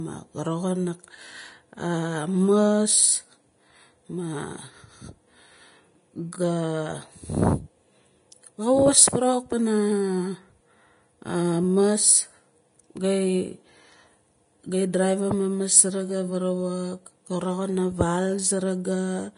ma ga roxin a muus ma ga ka kawas farawuk pana oh muus gai idraivim a muss saraca varawuk go roxin a vaal saraga